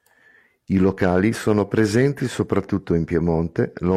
I locali sono presenti soprattutto in Piemonte,